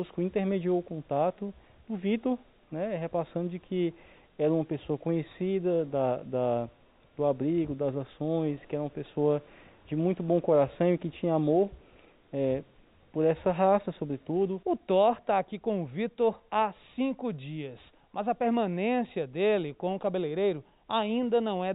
intermediou o contato do Vitor, né, repassando de que era uma pessoa conhecida da, da, do abrigo, das ações, que era uma pessoa de muito bom coração e que tinha amor é, por essa raça, sobretudo. O Thor está aqui com o Vitor há cinco dias, mas a permanência dele com o cabeleireiro ainda não é